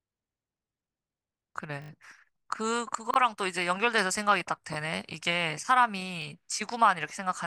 그래. 그, 그거랑 또 이제 연결돼서 생각이 딱 되네. 이게 사람이 지구만 이렇게 생각하는